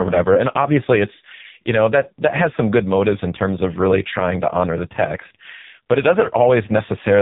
mm-hmm. whatever and obviously it's you know that that has some good motives in terms of really trying to honor the text but it doesn't always necessarily